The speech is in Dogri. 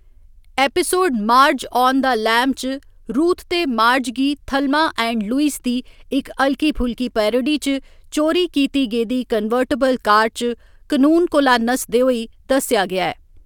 Episode Marge on the Lam च रूथ ते मार्ज गी थल्मा एंड लुईस दी इक हल्की फुल्की पैरोडी च चोरी कीती गेदी कन्वर्टबल कार च कनून कोला नसदे होई दस्सेआ गेआ ऐ।